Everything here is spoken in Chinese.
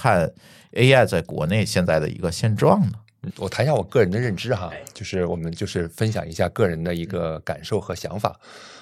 看 AI 在国内现在的一个现状呢？我谈一下我个人的认知哈，就是我们就是分享一下个人的一个感受和想法。